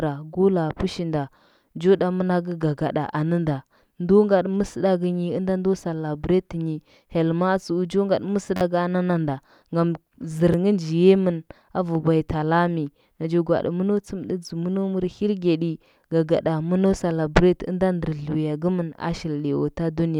mɚra go la pishinda jo ɗa mɚnagɚ gagaɗ anɚnda ndo ngaɗi mɚsɚɗagɚnyi ɚndo celebrate nyi hyel ma tsu jo ngaɗɚ mɚsɚɗɚga nɚ nɚnda, ngam zɚr ngɚ nji yiga mɚn avu baitalami naja gaaɗi mɚno tsɚmɗadza mɚno mɚr hirgeɗi gagaɗa, mɚno celebrate ɚnda ndɚr dluya gɚmɚn a shilɗi ta dunya